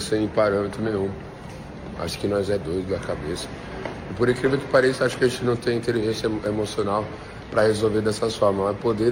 sem parâmetro nenhum. Acho que nós é doido da cabeça. E por incrível que pareça, acho que a gente não tem inteligência emocional para resolver dessas formas. Mas poder